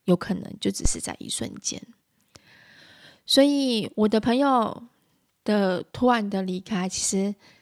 有可能就只是在一瞬间。所以，我的朋友的突然的离开，其实。